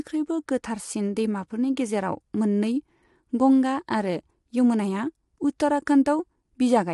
बयनिख्रुइबो गोथारसिन दैमाफोरनि गेजेराव मोननै, गंगा आरो यमुनाया, उत्तराखन्डआव बिजागायो।